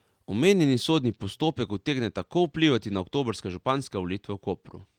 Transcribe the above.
Omenjeni sodni postopek utegne tako vplivati na oktobrske županske volitve v Kopru.